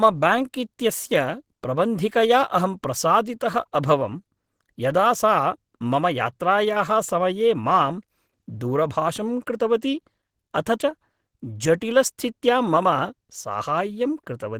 Bank इत्यस्य प्रबन्धिकया अहं प्रसादितः अभवं यदा सा मम यात्रायाः समये मां दूरभाषं कृतवती अथ च जटिलस्थित्यां मम साहाय्यं कृतवती।